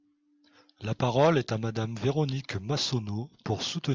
La parole est à Madame Véronique Massonneau, pour soutenir